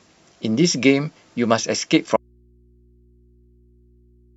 in this game you must escape from